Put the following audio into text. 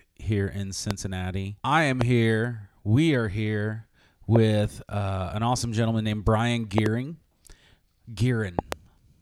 here in Cincinnati. I am here, we are here with uh, an awesome gentleman named Brian Gearing. Gearing.